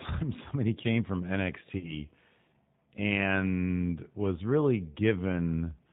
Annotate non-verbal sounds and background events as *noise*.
*laughs* time somebody came from NXT and was really given